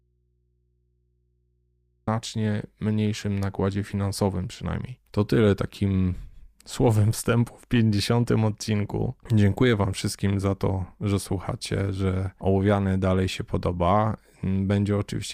znacznie mniejszym nakładzie finansowym przynajmniej. To tyle takim słowem wstępu w 50 odcinku. Dziękuję Wam wszystkim za to, że słuchacie, że ołowiany dalej się podoba. Będzie oczywiście